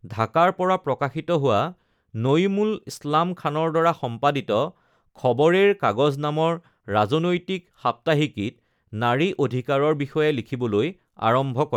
ঢাকাৰ পৰা প্ৰকাশিত হোৱা নঈমুল ইছলাম খানৰ দ্বাৰা সম্পাদিত খবৰেৰ কাগজ নামৰ ৰাজনৈতিক সাপ্তাহিকীত নাৰী অধিকাৰৰ বিষয়ে লিখিবলৈ আৰম্ভ